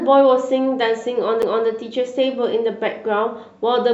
boy was seen dancing on the teacher's table in the background while the